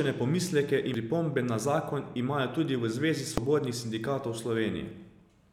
pomisleke in pripombe na zakon imajo tudi v Zvezi svobodnih sindikatov Slovenije.